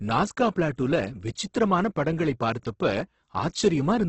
நாஸ்கா பிளாட்டூல விசித்திரமான படங்களை பார்த்தப்ப ஆச்சரியமா